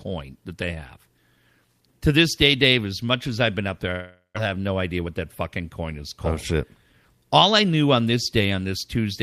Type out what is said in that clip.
coin that they have. To this day, Dave, as much as I've been up there, have no idea what that fucking coin is called. Oh, shit. All I knew on this day, on this Tuesday